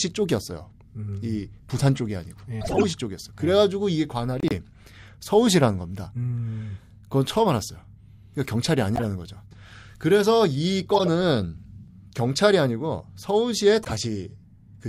쪽이었어요. 음. 이 부산 쪽이 아니고 네. 서울시 쪽이었어요. 네. 그래가지고 이게 관할이 서울시라는 겁니다. 음. 그건 처음 알았어요. 그러 경찰이 아니라는 거죠. 그래서 이 건은 경찰이 아니고 서울시에 다시 그